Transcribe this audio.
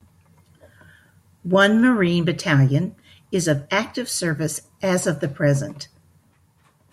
One Marine Battalion is of active service as of the present.